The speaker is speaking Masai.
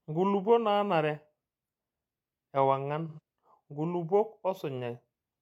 Nkulupuok naanare, ewang'an, nkulupuok osunyai,